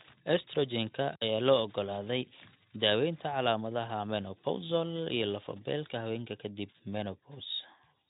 Estrogen-ka ayaa loo oggolaaday daawaynta calaamadaha menopausal iyo lafo-beelka haweenka ka dib menopause.